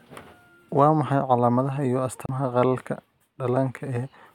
Waa maxay calaamadaha iyo astaamaha qallalka dhallaanka ee